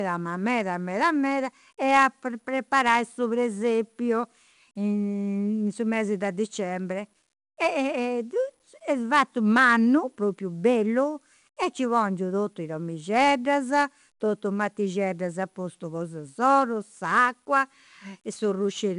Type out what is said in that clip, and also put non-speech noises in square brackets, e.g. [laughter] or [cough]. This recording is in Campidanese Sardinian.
ma meda meda meda est a preparai su presepiu [hesitation] in su mese de dicembre. [hesitation] Est fatu mannu, propriu bellu, e nci pongiu totu is domixeddas, totus matixeddas a postu cos'insoru, s'acua, su